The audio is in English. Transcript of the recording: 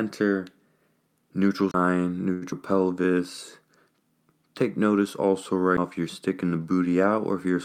center, neutral spine, neutral pelvis. Take notice also right if you're sticking the booty out or if you're